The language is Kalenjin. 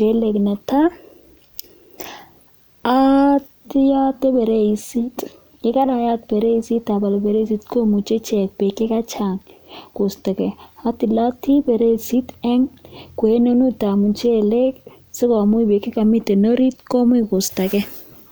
muchelek ne tai: oyote bereisit, ye karayat bereisit abal bereisit komuche ichek beek che kachang koisto gee. Atilati bereisit en kwenutab muchelek asi komuch beek che komiten orit komuch kosto gee.